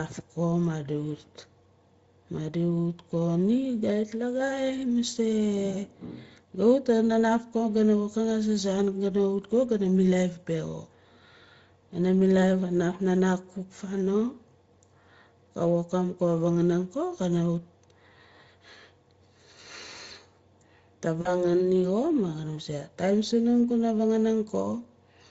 ko madi wut madi wut ko ni gat lagai mase ga wut kawit na naf gana wokang aza zaan gana wut ko gana milaif beh xo gana milaif kanaf nana ka kuk ganong ka wokim a vanganing ko kana wut tavangun ni xo ma kana vazae taim sunum kuna vanganing ko